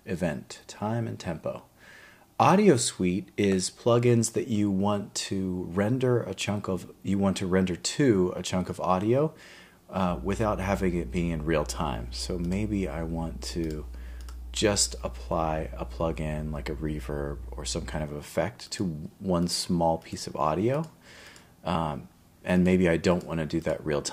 event, time and tempo. Audio Suite is plugins that you want to render a chunk of, you want to render to a chunk of audio uh, without having it being in real time. So maybe I want to just apply a plugin like a reverb or some kind of effect to one small piece of audio. Um, and maybe I don't want to do that real